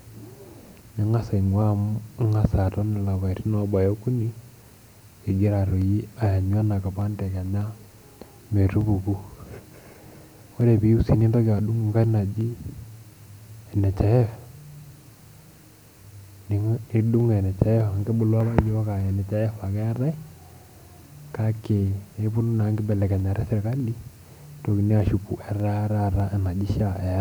ning'as aing'ua amu ing'asa aton ilapaitin obaya okuni igira toi ayanyu ena kipande kenya metupuku ore piyieu sii nintoki adung enkae naji NHIF nidung NHIF amu kibulu apa yiok aa NHIF ake eetae kake neponu naa inkibelekenyat esirkali nitokini ashuku etaa taata enaji SHA